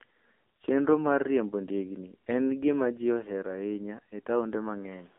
Chenro mar riembo ndigni en gima ji ohero ahinya e taonde mang'eny.